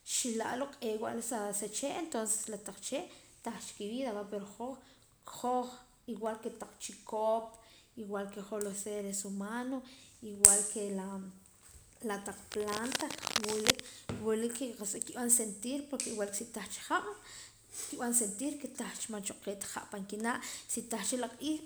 Xila' la xq'ee'wa la sa chee' entonces la taq chee' tah cha ki vida vida va pero hoj hoj igual ke kotaq chikop igual ke hoj los seres humanos igual ke taq planta wila wila kiqa'sa nkib'an sentir porke igual si tah cha hab' nkib'an sentir ke tah cha man cha n'oo ta qee ha' pan kinaa' si tah cha la q'iij